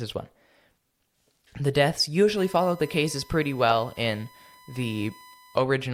one. The deaths usually follow the cases pretty well in the original